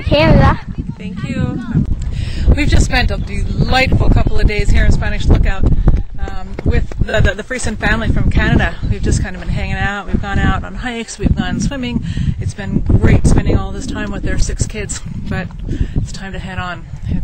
Canada. We've just spent a delightful couple of days here in Spanish Lookout um, with the, the, the Friesen family from Canada. We've just kind of been hanging out. We've gone out on hikes. We've gone swimming. It's been great spending all this time with their six kids, but it's time to head on. It's